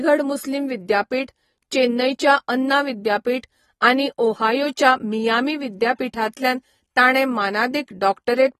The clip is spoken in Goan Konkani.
अलीगढ मुस्लिम विद्यापीठ, चेन्नईच्या अन्ना विद्यापीठ आनी ओहायोच्या मियामी विद्यापीठांतल्यान ताणें मानादीक डॉक्टरेट